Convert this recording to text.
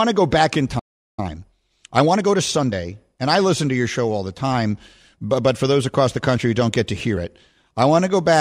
to go back in time. I want to go to Sunday, and I listen to your show all the time, but but for those across the country who don't get to hear it, I want to go